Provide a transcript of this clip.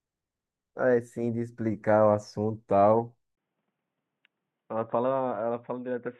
é, sim, de explicar o assunto e tal. Ela fala, ela fala direto assim,